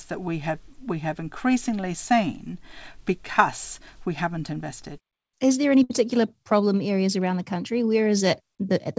that we have we have increasingly seen because we haven't invested is there any particular problem areas around the country where is it the, at the